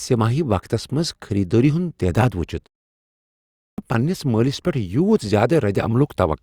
سہ ماہی وقتس منز خیریدٲری ہُند تعداد وچھتھ۔ تہ پننس مالس پیٹھ یُوت زیادہ ردِ عملک توقع۔